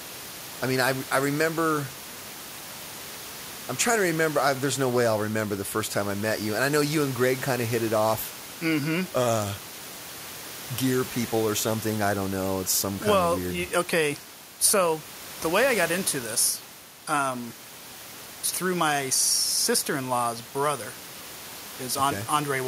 I mean I I remember I'm trying to remember. I, there's no way I'll remember the first time I met you. And I know you and Greg kind of hit it off mm-hmm. uh, gear people or something. I don't know. It's some kind well, of weird. okay, so the way I got into this, um, through my sister in law's brother, is okay. Andre